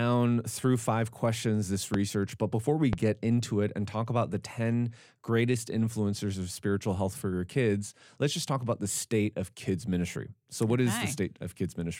down through five questions this research. But before we get into it and talk about the ten greatest influencers of spiritual health for your kids, let's just talk about the state of kids ministry. So what is okay. the state of kids ministry?